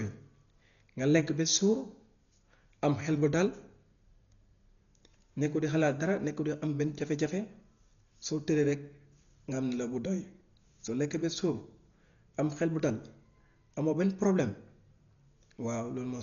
nga lekk ba suur, am xel bu dal, nekkoo di xalaat dara, nekkoo di am benn jafe-jafe, soo tëddee rek nga am nelaw bu doy. Soo lekkee ba suur am xel bu dal, amoo benn problème, waaw loolu moom